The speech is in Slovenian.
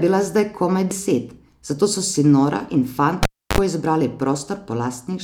bila zdaj komaj deset, zato so si Nora in fanta lahko izbrali prostor po lastnih